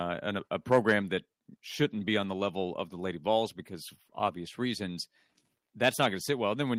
uh, a program that shouldn't be on the level of the Lady Vols because of obvious reasons. That's not going to sit well. And then when